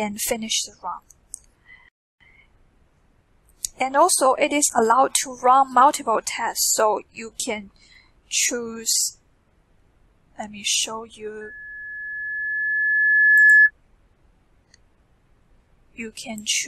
and finish the run. And also it is allowed to run multiple tests so you can choose let me show you you can